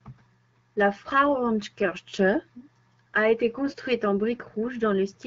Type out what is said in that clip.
La Frauenkirche a été construite en brique rouge dans le style